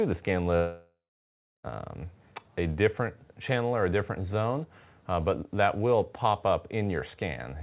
the scan list um, a different channel or a different zone, uh, but that will pop up in your scan.